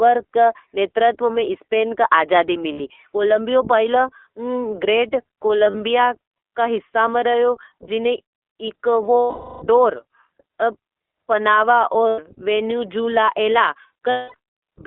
का नेतृत्व में स्पेन का आजादी मिली। कोलम्बिया पहले ग्रेट कोलम्बिया का हिस्सा में रहयो, जिनने एकवोडोर, पनावा और वेन्यू जूला एला का